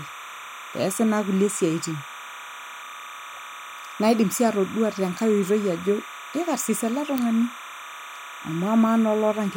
peesi naa kulie siaitin naidim sii atodua tenkae oitoi ajo ikarsis ele tung'ani amu amaa naa oloota